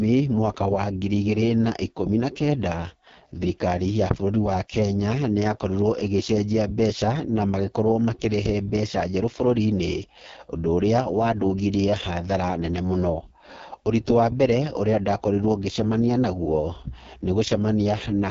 mwaka wa ngiri ĩgĩrĩ na ikũmi na kenda, thirikari ya bũrũri wa Kenya, nĩ yakorirwo ĩgĩcenjia mbeca na magĩkorwo makĩrehe mbeca njerũ bũrũri-inĩ, ũndũ ũrĩa wandũngirie hathara nene mũno, ũritũ wa mbere ũrĩa ndakorirwo ngĩcemania naguo, nĩ gũcemania